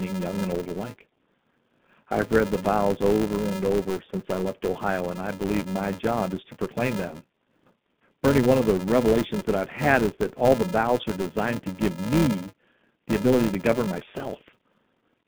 young and old alike. I've read the vows over and over since I left Ohio, and I believe my job is to proclaim them. Bernie, one of the revelations that I've had is that all the vows are designed to give me the ability to govern myself,